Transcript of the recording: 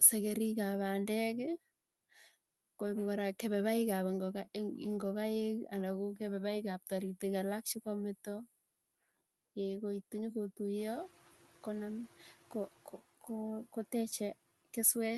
sekerik ap pendeki, koipu kora kepepaik ap ingokaik and ko kepepaik ap taritik alak chikameto, koitu nyokotuiyo, konam ko ko ko koteche keswee,